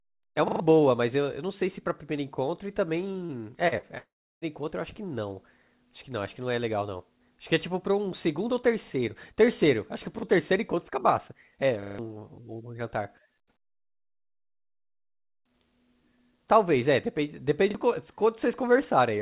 É uma boa, mas eu, eu não sei se pra primeiro encontro e também. É, é, encontro eu acho que não. Acho que não, acho que não é legal, não. Acho que é tipo pra um segundo ou terceiro. Terceiro, acho que pra um terceiro encontro fica massa. É, um, um um jantar. Talvez, é, depende, depende do co- quanto vocês conversarem,